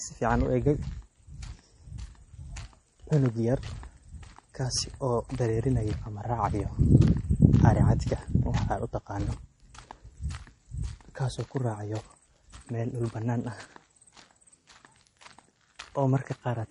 sifiican u eegay, cunug yar kaasi oo darerinayo ama raacayo ari cadka waxaa utaqaano ,kaas oo ku raacayo meel dhul banaan ah oo marka qaar aa